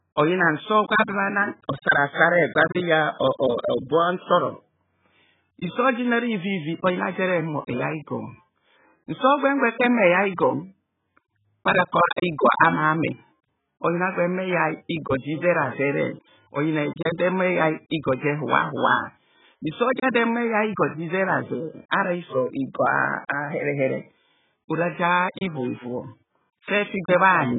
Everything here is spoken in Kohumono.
Oyina nsor gwa be bhana asara sare gwa ble ya ooobor hansor isor jinere ivivivi oyina jere humo eyai igor. nsor gwem gwe ke humor eyai gor bbharakor igor amaame oyina gwe humo eyai igor ji zera zere. oyina gwa de humor eyai igor je hua hua. isor jado ehumo eyai ihor ji zera zere ara igo ahere here ora nsor iuuuvv ee figwa bhanyi